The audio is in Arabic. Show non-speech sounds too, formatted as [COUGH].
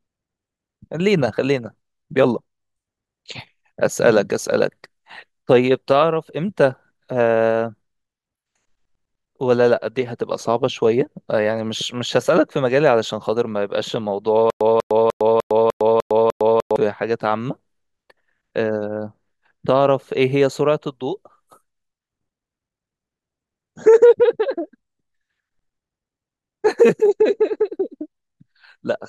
خلينا خلينا يلا اسألك اسألك طيب تعرف امتى آه ولا لا دي هتبقى صعبة شوية آه يعني مش مش هسألك في مجالي علشان خاطر ما يبقاش الموضوع في حاجات عامة آه تعرف ايه هي سرعة الضوء [LAUGHS] لا